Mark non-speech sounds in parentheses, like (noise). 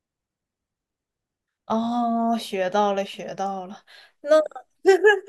哦，学到了学到了。那 (laughs)